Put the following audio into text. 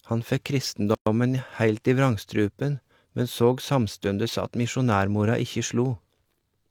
Han fekk kristendommen heilt i vrangstrupen, men såg samstundes at misjonærmora ikkje slo.